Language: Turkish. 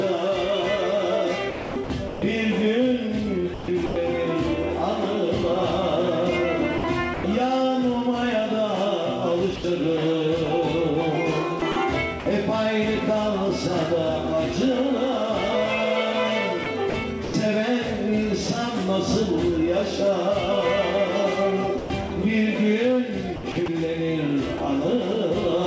yaşar Bir gün külen anılar Yanmaya da alışırım Hep aynı kalsa da acılar Seven insan nasıl yaşar bir gün küllenir alır,